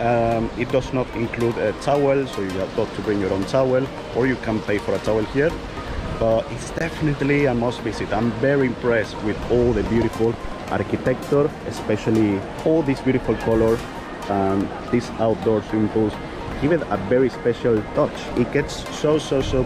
Um, it does not include a towel, so you have got to bring your own towel, or you can pay for a towel here. But it's definitely a must visit. I'm very impressed with all the beautiful architecture, especially all this beautiful color, um, these outdoor swimming pools Give it a very special touch it gets so so so